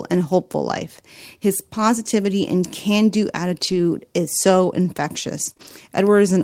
and hopeful life. His positivity and can do attitude is so infectious. Edward is an